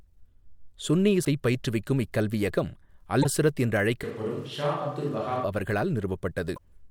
சுன்னி பயிற்றுவிக்கும் இக் கல்வியகம் ஹழ்ரத் என்று அழைக்கப்படும் ஷா அப்துல் வஹாப் அவர்களால் நிறுவப்பட்டது.